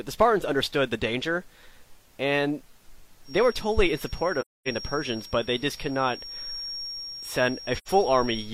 the Spartans understood the danger, and they were totally in support of fighting the Persians, but they just could not send a full army